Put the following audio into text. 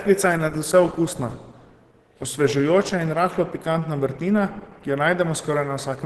Redkvica je nadvse okusna, osvežujoča in rahlo pikantna vrtnina, ki jo najdemo skoraj na vsakem